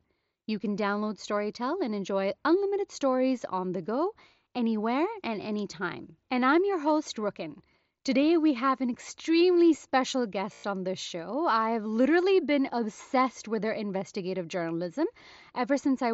You can download Storytel and enjoy unlimited stories on the go, anywhere and anytime. And I'm your host, Rookin'. Today, we have an extremely special guest on the show. I've literally been obsessed with her investigative journalism ever since I